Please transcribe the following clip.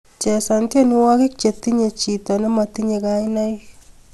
Chesan tyenwogik chetinye chiti nematine kainaik